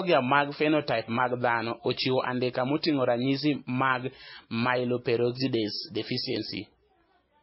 mar phenotype mag dhano ochiwo andika moting`o ranyisi magMyeloperoxidase deficiency.